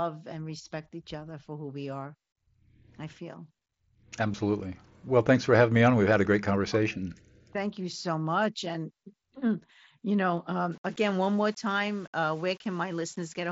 love and respect each other for who we are i feel Absolutely. Well, thanks for having me on. We've had a great conversation. Thank you so much. And, you know, um, again, one more time, uh, where can my listeners get a